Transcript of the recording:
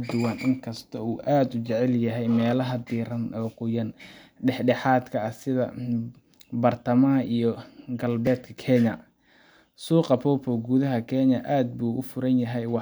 duwana in kasto uu ad ujecalyahay melaha diiran oo qoyan dexdaxadka ah sidha bartamaha iyo galbedka kenya suqa pawpaw oo gudaxa kenya aad bu ufurayaha